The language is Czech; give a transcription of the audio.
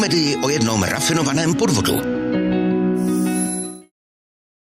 komedii o jednom rafinovaném podvodu.